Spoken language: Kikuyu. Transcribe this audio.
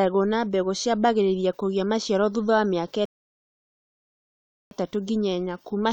na mbegũ ciambagĩrĩria kũgĩa maciaro thutha wa mĩaka 3 nginya 4 kuuma